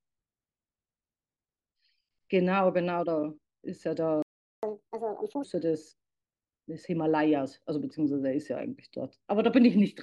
Genau, genau, da ist ja da, also am Fuße des, des Himalayas, also beziehungsweise er ist ja eigentlich dort. Aber da bin ich nicht